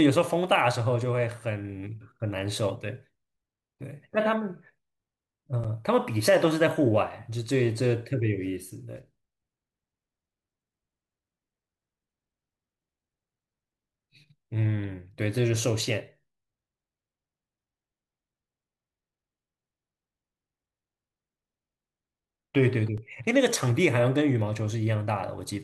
有时候风大的时候就会很很难受，对对，那他们。嗯，他们比赛都是在户外，这这这特别有意思对，嗯，对，这就受限。对对对，哎，那个场地好像跟羽毛球是一样大的，我记